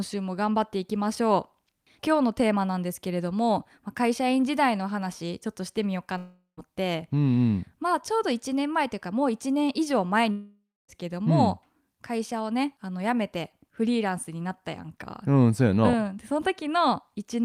週も頑張っていきましょう。今日のテーマなんですけれども、まあ、会社員時代の話ちょっとしてみようかって、うんうん、まあちょうど1年前というかもう1年以上前すけども、うん、会社をねあの辞めてフリーランスになったやんか。うんそうやな、うん、でその時の1